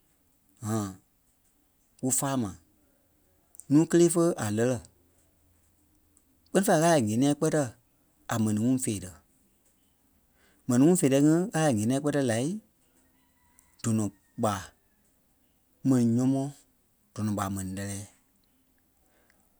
kú fâa ma, núu kelee fé a lɛ́lɛ. Kpɛ́ni fêi Ɣâla e ɣeniɛi kpɛ̀tɛ a mɛni ŋuŋ feerɛ. M̀ɛnii ŋuŋ feerɛi ŋí Ɣâla e ɣeniɛi kpɛtɛ lai dɔnɔ ɓa mɛni nyɔmɔɔ dɔnɔ ɓa mɛni lɛ́lɛɛ.